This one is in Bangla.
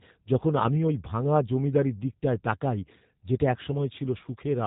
যখন আমি ওই ভাঙা জমিদারির দিকটায় তাকাই, যেটা এক সময় ছিল সুখের